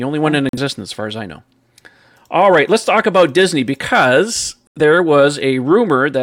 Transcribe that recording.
only one in existence, as far as I know. All right, let's talk about Disney because there was a rumor that